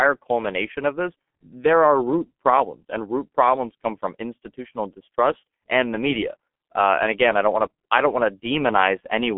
culmination of this. There are root problems, and root problems come from institutional distrust and the media. Uh, and again, I don't want to I don't want to demonize anyone